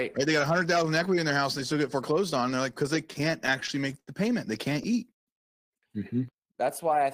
right? They got a hundred thousand equity in their house and they still get foreclosed on. They're like because they can't actually make the payment. They can't eat. Mm-hmm. That's why I